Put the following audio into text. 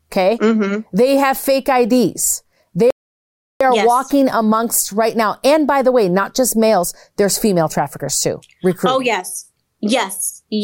Mm-hmm. Okay. They have fake IDs. They are yes. walking amongst right now. And by the way, not just males, there's female traffickers too. Recruit. Oh, yes. Yes.